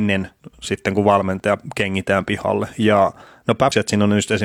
ennen sitten, kun valmentaja kengitään pihalle. Ja no että siinä on nyt